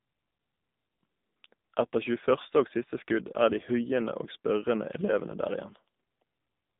Etter 21. og siste skudd er de huiende og spørrende elevene der igjen.